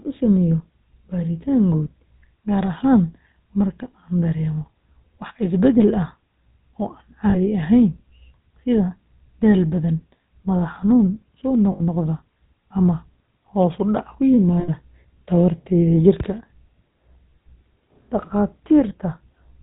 u sameeyo baaritaan guud, gaar ahaan marka aan dareemo wax isbeddel ah oo aan caadi ahayn sida daal badan, madax-xanuun soo noqnoqda, ama hoos u dhac ku yimaada tamarta jirka. Dhakhaatiirta